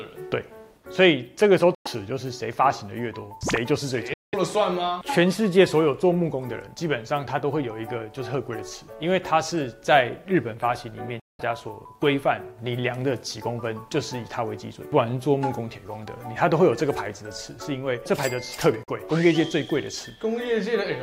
人，对。所以这个时候尺就是谁发行的越多，谁就是最谁了算吗？全世界所有做木工的人，基本上他都会有一个就是特贵的尺，因为它是在日本发行里面家所规范你量的几公分就是以它为基准。不管是做木工、铁工的，你他都会有这个牌子的尺，是因为这牌子尺特别贵，工业界最贵的尺。工业界的